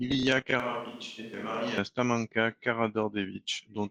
Ilija Čarapić était marié à Stamenka Karađorđević dont